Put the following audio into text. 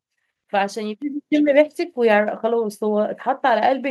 فعشان يبتدي يشم ريحتك ويعرف خلاص هو اتحط على قلبك